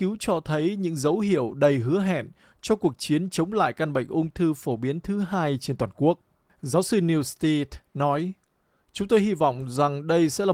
cứu cho thấy những dấu hiệu đầy hứa hẹn cho cuộc chiến chống lại căn bệnh ung thư phổ biến thứ hai trên toàn quốc. Giáo sư Newstead nói, Chúng tôi hy vọng rằng đây sẽ là